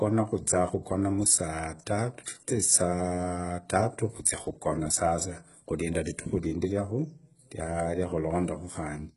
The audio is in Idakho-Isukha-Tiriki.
kugonaa kuzaa kugonaa musaa tatu zya saa tatu kuzya kugonaa sasa kurinda ridiku rindi rya khurya kulonda ku khandi.